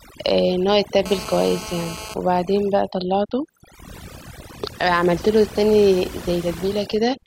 آه، ان هو يتبل كويس يعني وبعدين بقى طلعته آه، عملت له تاني زي تتبيلة كده